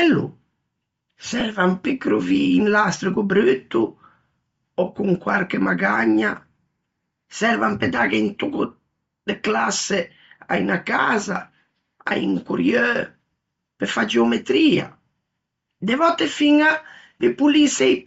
bello, servan pe crovî un lastrego brutto, ò con quarche magagna, servan pe dâghe un tòcco de classe à unna casa, un corrieu, pe fâ geometria, de vòtte fiña pe polîse i